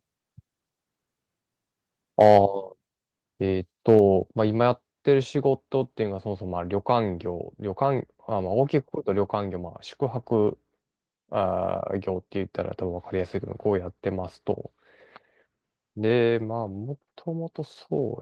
あーえーっと、まあ、今やってる仕事っていうのがそもそもまあ旅館業、旅館、あ、まあ、大きく言うと旅館業、まあ、宿泊、あー、業って言ったら多分わかりやすいけど、こうやってますと。で、まあ、もともとそ